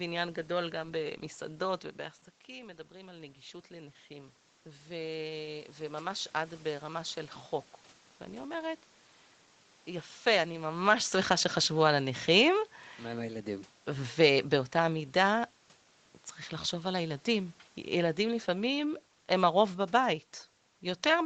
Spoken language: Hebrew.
עניין גדול גם במסעדות ובעסקים, מדברים על נגישות לנכים. ו... וממש עד ברמה של חוק. ואני אומרת, יפה, אני ממש שמחה שחשבו על הנכים. מה עם הילדים? ובאותה מידה צריך לחשוב על הילדים. ילדים לפעמים הם הרוב בבית, יותר